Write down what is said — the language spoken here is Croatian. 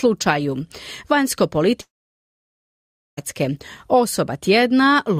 slučaju. Vajnsko-politička Hrvatske. Osoba tjedna